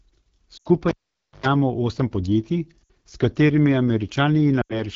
Skupaj seznamu osem podjetij, s katerimi Američani in ameriška